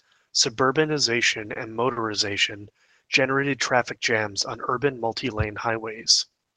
Suburbanization and motorization generated traffic jams on urban multi-lane highways.